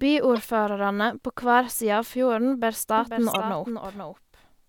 Byordførarane på kvar side av fjorden ber staten ordna opp.